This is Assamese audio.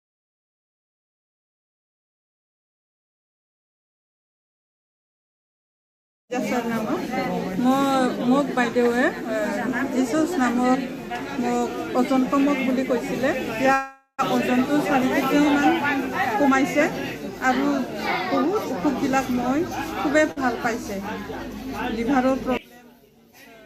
মোক বাইদেউৱে যিচুচ নামৰ মোক ওজন কমক বুলি কৈছিলে এতিয়া ওজনটো চাৰি কেজিমান কমাইছে আৰু বহুত অসুখবিলাক মই খুবেই ভাল পাইছে লিভাৰৰ প্ৰব্লেম চুগাৰৰ